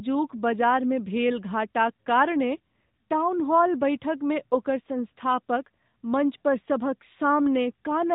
बायजू क बजारमे भेल घाटाक कारणेँ टाउनहॉल बैठकमे ओकर सँस्थापक मञ्चपर सभक सामने कानय